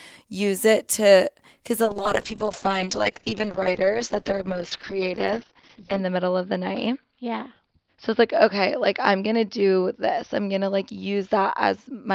use it to, because a lot of people find like even writers that they're most creative mm-hmm. in the middle of the night. Yeah. So it's like, okay, like I'm going to do this. I'm going to like use that as my